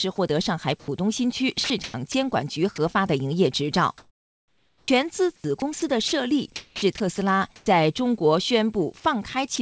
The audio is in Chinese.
式获得上海浦东新区市场监管局核发的营业执照。全资子公司的设立是特斯拉在中国宣布放开汽